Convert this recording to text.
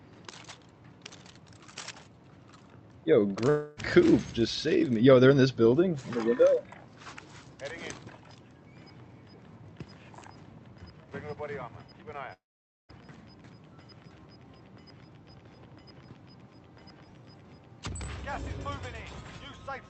Yo, Grand Coupe just saved me. Yo, they're in this building? In the window?